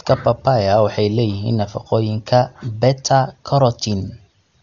papayaa waxay leeyihiin nafaqooyinka beta-carotene.